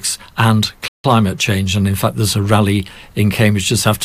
and climate change, and in fact, there's a rally in Cambridge this